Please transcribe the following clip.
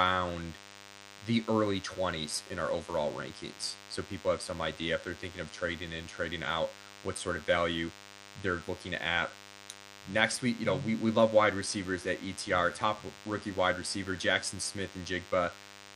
around the early 20s in our overall rankings. So people have some idea if they're thinking of trading in, trading out, what sort of value they're looking at. Next week, you know, mm-hmm. we, we love wide receivers at ETR, top rookie wide receiver, Jaxon Smith-Njigba,